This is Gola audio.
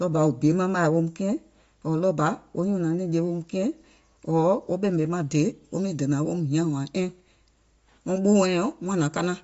ɗɔɔ bȧ wò bie maŋ màì woum kiɛ̀ŋ, ɔ̀ɔ̀ ɗɔɔ bȧ wo nyùnàŋ nɛ̀ŋje woum kiɛ̀ŋ, ɔ̀ɔ̀ wo ɓèmè maŋ dèè wo miŋ dènȧŋ woum hiȧŋ wȧȧŋ ɛɛŋ, wɔŋ ɓuù wɛɛ̀nyɔŋ muȧŋ nȧŋ kanaŋ,